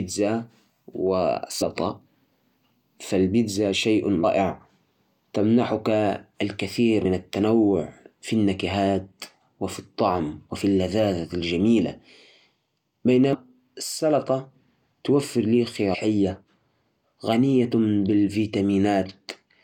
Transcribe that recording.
ويمشي أغلب الأكلات والدجاج غني بالبروتين ممكن أطبخه